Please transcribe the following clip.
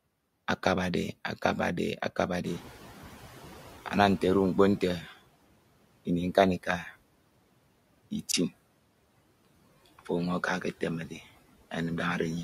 akabade e akabade ama nte odu mkpo nte ini nkanika itin afo ọyuñ aka eketemede e naña do enye